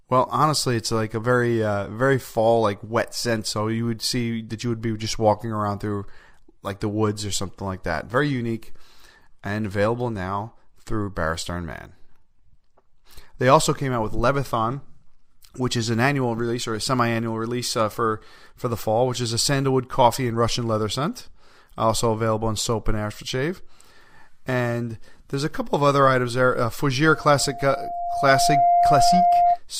well, honestly, it's like a very, uh, very fall, like wet scent. So you would see that you would be just walking around through, like the woods or something like that. Very unique, and available now through Barrister and Man. They also came out with Leviathan, which is an annual release or a semi-annual release uh, for for the fall, which is a sandalwood coffee and Russian leather scent, also available in soap and aftershave. And there's a couple of other items there. Uh, Fougere Classic uh, Classic Classique